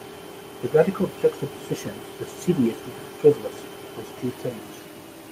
The radical juxtaposition of the serious with the frivolous does two things.